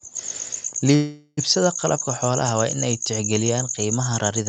Iibsadaa qalabka xoolaha waa in ay tixgeliyaan qiimaha rarida.